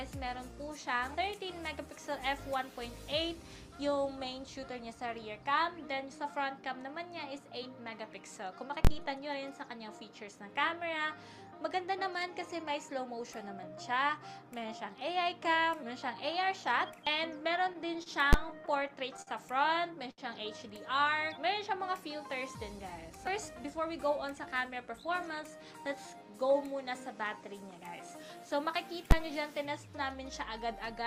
meron po siyang 13 megapixel f1.8 yung main shooter niya sa rear cam. Then, sa front cam naman niya is 8 megapixel. Kung makikita nyo rin sa kanyang features ng camera, maganda naman kasi may slow motion naman siya. Meron siyang AI cam, meron siyang AR shot, and meron din siyang portrait sa front, meron siyang HDR, meron siyang mga filters din guys. First, before we go on sa camera performance, let's go muna sa battery niya guys. So, makikita nyo dyan, tinest namin siya agad-agad